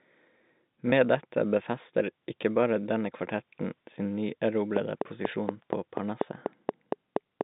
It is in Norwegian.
Med dette befester ikke bare denne kvartetten sin nyerobrede posisjon på parnasset.